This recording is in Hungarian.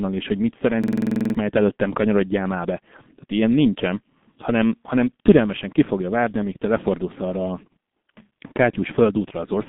is, hogy mit szerencsétlenkedsz, melyet előttem kanyarodjál már be. Tehát ilyen nincsen, hanem, hanem türelmesen ki fogja várni, amíg te lefordulsz arra a kátyús földútra az